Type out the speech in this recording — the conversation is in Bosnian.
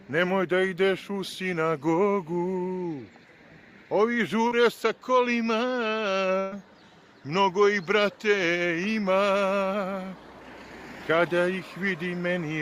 nemoj da ideš u sinagogu. Ovi žure sa kolima, mnogo i brate ima, kada ih vidi meni